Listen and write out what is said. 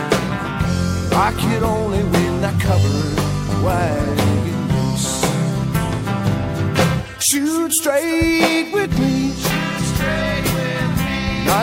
I could only win that covered wagon race. Shoot straight with me. Shoot straight.